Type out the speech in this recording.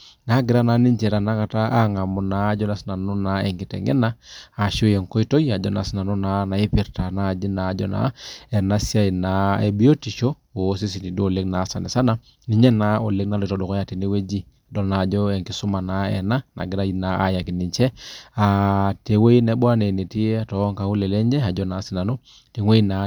nagira angamu enkiteng'ena ashu enkoitoi enasiai ebiotiosho oseseni ninye naa naloito dukuya tenewueji edolita naa Ajo enkisuma ena nagirai ayaki ninche tewueji nabaa enetii tewueji naba enaa